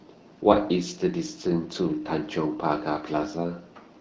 What IS The distance to Tanjong Pagar Plaza